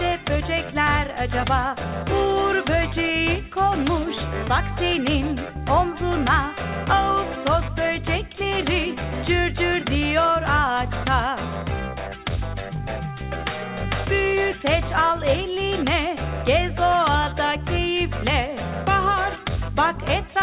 acaba? Uğur böceği konmuş bak senin omzuna Ağustos böcekleri cırcır cır diyor ağaçta Büyüteç al eline gez doğada keyifle Bahar bak